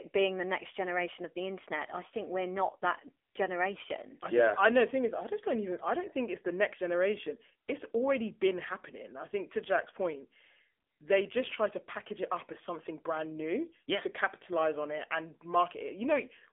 it being the next generation of the internet. I think we're not that generation. I just, yeah. I know. The thing is, I just don't even. I don't think it's the next generation. It's already been happening. I think to Jack's point, they just try to package it up as something brand new yeah. to capitalize on it and market it. You know,